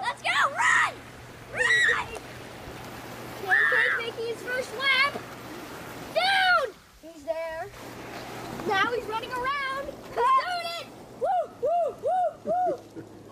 Let's go! Run! Run! Pancake making his first lap. Down! He's there. Now he's running around. He's doing it! Woo! Woo! Woo! Woo!